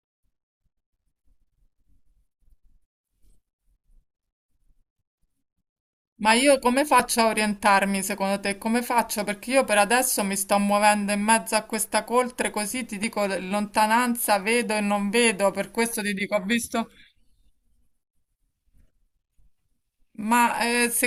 Ma io come faccio a orientarmi secondo te? Come faccio? Perché io per adesso mi sto muovendo in mezzo a questa coltre, così ti dico lontananza, vedo e non vedo, per questo ti dico, ho visto Ma eh, se